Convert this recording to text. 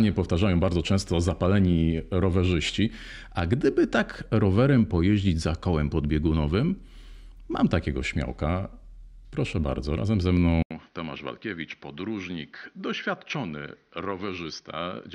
powtarzają bardzo często zapaleni rowerzyści. A gdyby tak rowerem pojeździć za kołem podbiegunowym, mam takiego śmiałka. Proszę bardzo, razem ze mną Tomasz Walkiewicz, podróżnik, doświadczony rowerzysta. Dzień